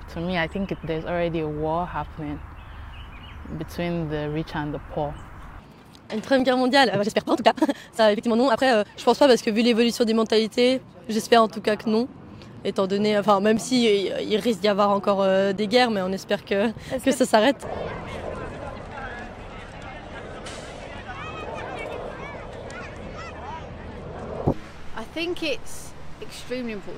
to me, I think there's already a war happening between the rich and the poor. Une troisième guerre mondiale, euh, j'espère pas en tout cas. Ça, effectivement, non. Après, euh, je pense pas parce que vu l'évolution des mentalités, j'espère en tout cas que non. étant donné, enfin même si euh, il risque d'y avoir encore euh, des guerres, mais on espère que, que, que ça s'arrête. I think it's extremely important